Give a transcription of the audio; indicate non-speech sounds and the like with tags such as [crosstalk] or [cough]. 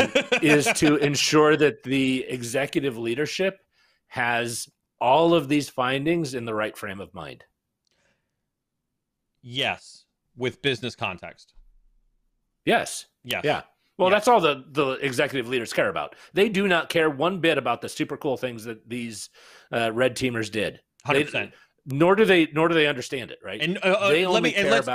[laughs] is to ensure that the executive leadership has all of these findings in the right frame of mind yes with business context yes yes yeah well, yes. that's all the, the executive leaders care about. They do not care one bit about the super cool things that these uh, red teamers did. Hundred percent nor do they nor do they understand it, right? And uh, uh they let me and let's